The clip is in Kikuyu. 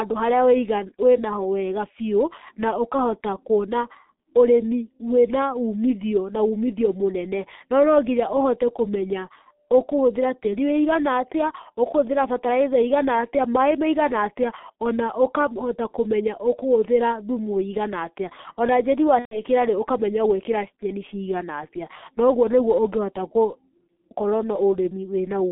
harĩa wena ho wega biũ, na ũkahota kũona ũrĩmi wĩna uumithio na uumithio mũnene. No, no nginya ũhote kũmenya ũkũhũthĩra tĩĩri wĩigana atĩa, ũkũhũthĩra bataraitha ĩigana atĩa, maaĩ maigana atĩa, ona ũkahota kũmenya ũkũhũthĩra thumu ũigana atĩa. Ona nyeni waciĩkĩra rĩ, ũkamenya ũgũĩkĩra nyeni ciigana atĩa, na ũguo nĩguo ũngĩhota gũkorwo na ũrĩmi wĩna